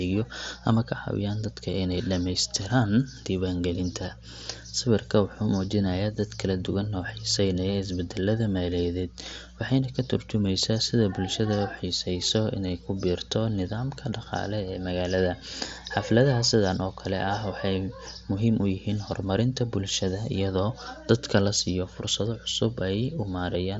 adeegyo ama ka caawiyaan dadka inay dhammeystiraan diiwaangelinta. Sawirka wuxuu muujinayaa dad kala duwan oo xiiseynaya isbeddelada maaliyadeed, waxayna ka tarjumaysaa sida bulshada u xiiseyso inay ku biirto nidaamka dhaqaale ee magaalada. Xafladaha sidaan oo kale ah waxay muhiim u yihiinhorumarinta bulshada, iyadoo dadka la siiyo fursado cusub oo ay u maareeyaan